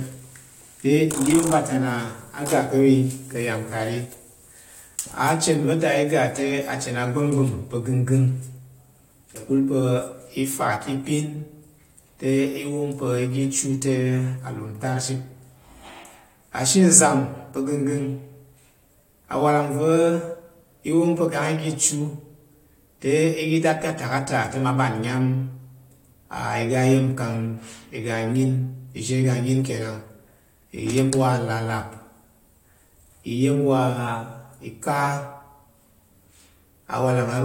Te iya̱n vata na’ a’ ga ka̱’ yi ka yangkari. Achen va̱ta i ga te achen agb’anggb’ang pa̱ ganggang kakul pa̱ i fa ki ipinte i wong pa̱ i ga i chu te alum ter chit. Ashe nzam pa̱ ganggang. Awalang i wong pa̱ kang t ga t chu, tet ga t dat ka̱ atak ta te mma ɓam nnyam aga iya̱n- nkang iga anyin, izhe ga nyin ke nang. Iya̱n wa nla’lap, iya̱n wa ika. Awalang